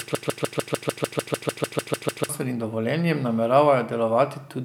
okoljevarstvenim dovoljenjem nameravajo delovati